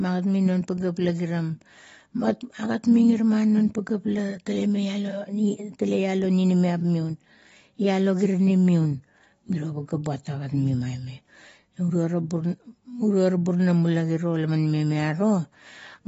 magat ming non pageap la giram. Mat, magat non pageap la tale mealo ninimiap mung mealo kirinim mim, miro pageap buat agat ming maime, urior bur, urior burunam, la giro la mime mearo